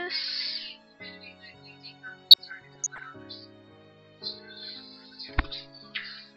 this.